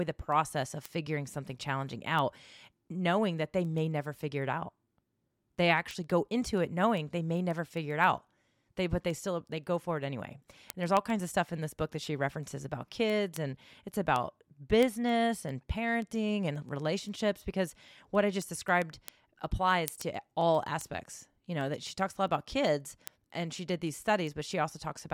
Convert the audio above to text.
the process of figuring something challenging out knowing that they may never figure it out. They actually go into it knowing they may never figure it out. They but they still they go for it anyway. And there's all kinds of stuff in this book that she references about kids and it's about business and parenting and relationships because what I just described applies to all aspects. You know, that she talks a lot about kids, and she did these studies, but she also talks